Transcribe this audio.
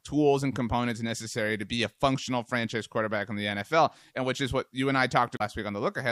tools and components necessary to be a functional franchise quarterback in the NFL, and which is what you and I talked last week on the look ahead.